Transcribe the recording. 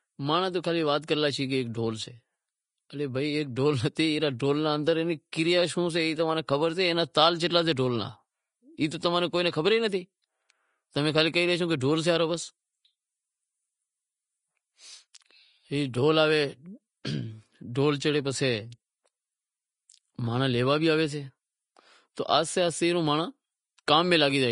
مانڑاں تو وات کرے لائیسیں کہ ایک ڈھول سے اڑے بھائی ایک ڈھول نیں اندر کریا شوں سے خبر سے ایئے ڈھول را تال کیوا سے، ای تو تمیں خبر ئی نتھی، شوں کہ بس ڈھول سے، اے ڈھول آوے، ڈھول سیڑے پسے مانڑاں را ویواہ بھی آوسے پسے آہستے آہستے کام میں لاگی